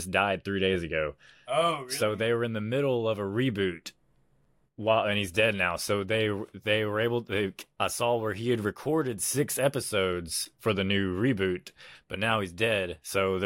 died three days ago. Oh, really? So they were in the middle of a reboot while and he's dead now. So they they were able. to I saw where he had recorded six episodes for the new reboot, but now he's dead. So